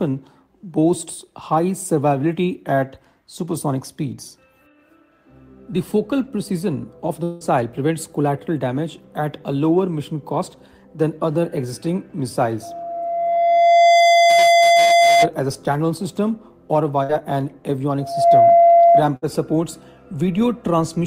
weapon boasts high survivability at supersonic speeds. The focal precision of the missile prevents collateral damage at a lower mission cost than other existing missiles. It is operable either as a standalone system or via an avionics system. Rampage supports video transmission